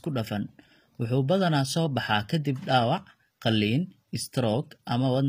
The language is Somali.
dhafan (CRPS) wuxuu badanaa soo baxaa ka dib dhaawac, qalliin, istaroog ama wadne